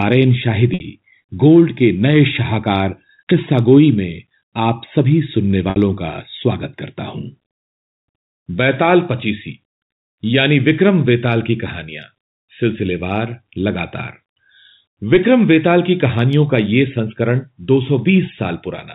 दारेन Shahidi gold के नए शाहकार किस्सा गोई में आप सभी सुनने वालों का स्वागत करता हूं बैताल पचीसी यानी विक्रम वेताल की कहानियां सिलसिलेवार लगातार विक्रम वेताल की कहानियों का यह संस्करण 220 साल पुराना